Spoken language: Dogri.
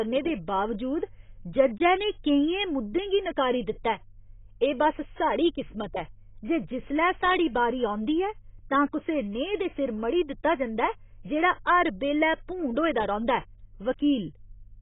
करने दे बावजूद, जज्जै ने केइयें मुद्दें गी नकारी दित्ता ऐ। एह् बस साढ़ी किस्मत ऐ जे जिसलै साढ़ी बारी औंदी ऐ तां कुसै नेहे दे सिर मढ़ी दित्ता जंदा ऐ जेह्ड़ा हर बेल्लै भूंड होए दा रौंह्दा ऐ। वकील